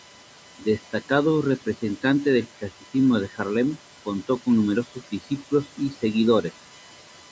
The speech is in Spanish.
Destacado representante del clasicismo de Haarlem, contó con numerosos discípulos y seguidores.